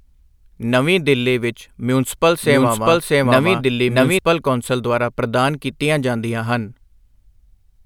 ਨਵੀਂ ਦਿੱਲੀ ਵਿੱਚ ਮਿਊਂਸਪਲ ਸੇਵਾਵਾਂ ਨਵੀਂ ਦਿੱਲੀ ਮਿਊਂਸਪਲ ਕੌਂਸਲ ਦੁਆਰਾ ਪ੍ਰਦਾਨ ਕੀਤੀਆਂ ਜਾਂਦੀਆਂ ਹਨ।